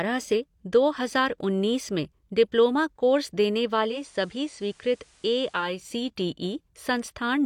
से दो हज़ार उन्नीस में डिप्लोमा कोर्स देने वाले सभी स्वीकृत A I C T E संस्थान